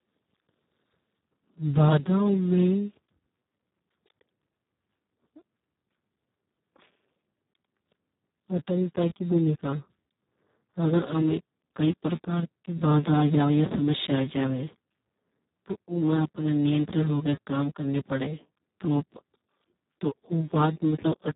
बाधाओं में अटलता की भूमिका। अगर हमें कई प्रकार की बाधा आ जावे तो उमे अपने नियंत्रण होके काम करनी पड़े तो वो बात अटल